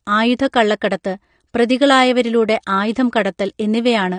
ആയുധ കള്ളക്കടത്ത് പ്രതികളായവരിലൂടെ ആയുധം കടത്തൽ എന്നിവയാണ്